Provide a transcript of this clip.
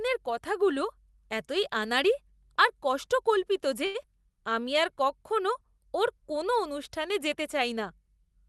কথাগুলো এতই আনাড়ি আর কষ্টকল্পিত যে আমি আর কক্ষনও ওর কোনও অনুষ্ঠানে যেতে চাই না।